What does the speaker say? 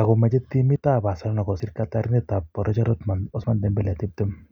Takomochoche tImit ap Barcelona kosir kotiorindet ap Borussia Dortmund Ousmane Dembele, 20.